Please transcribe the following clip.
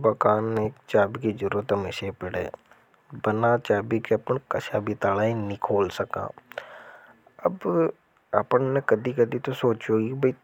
बकाने एक चाबी की जरूरत पिड़े। बना चाबी के अपने कशा भी तालाई नहीं खोल सका। अब अपने कदी-कदी तो सोचोई कि